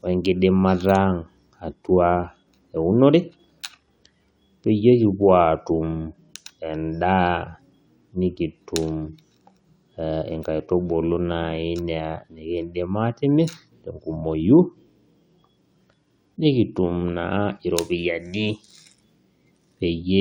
eunore peyie kipuo aatum endaa ashua inkaitubulu naaji nikindim aatimir enkumoyu nikitum naaji iropiyiani